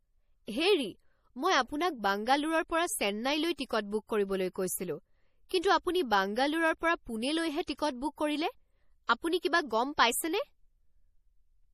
হেৰি! মই আপোনাক বাংগালোৰৰ পৰা চেন্নাইলৈ টিকট বুক কৰিবলৈ কৈছিলোঁ কিন্তু আপুনি বাংগালোৰৰ পৰা পুনেলৈহে টিকট বুক কৰিলে। আপুনি কিবা গম পাইছেনে?